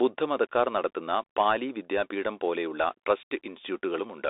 ബുദ്ധമതക്കാർ നടത്തുന്ന പാലി വിദ്യാപീഠം പോലെയുള്ള ട്രസ്റ്റ് ഇൻസ്റ്റിറ്റ്യൂട്ടുകളും ഉണ്ട്.